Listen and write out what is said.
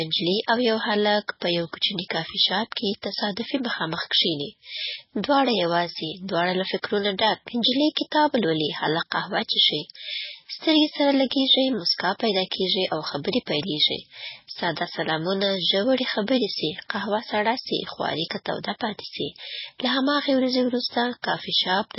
نجلۍ او یو هلک په یوه کوچني کافی‌شاپ کې تصادفي مخامخ کښینی، دواړه یوازې، دواړه له فکرونو ډک. نجلۍ کتاب لولي، هلک قهوه چشی. سترګې سره لګېږي، موسکا پیدا کېږي، او خبرې پیلېږي. ساده سلامونه ژورې خبرې سي. قهوه سړه سي، خو اړیکه توده پاتې سي. له هماغې ورځې وروسته، کافی‌شاپ د